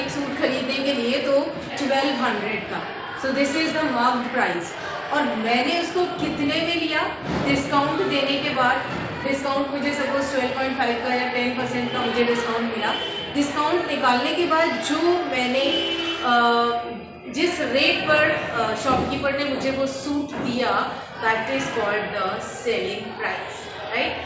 एक सूट खरीदने के लिए तो ट्वेल्व हंड्रेड का so this is the marked price और मैंने उसको कितने में लिया डिस्काउंट देने के बाद डिस्काउंट मुझे सपोज ट्वेल्व पॉइंट फाइव का या टेन परसेंट का मुझे डिस्काउंट मिला डिस्काउंट निकालने के बाद जो मैंने आ, जिस रेट पर शॉपकीपर ने मुझे वो सूट दिया that is called the selling price right